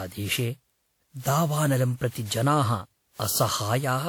केनडादेशे दावानलं प्रति जनाः असहायाः